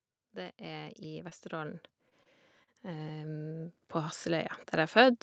Det er i Vesterålen, på Hasseløya, der jeg er født